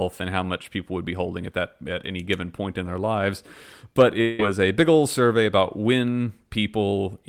and how much people would be holding at that at any given point in their lives. But it was a big old survey about when people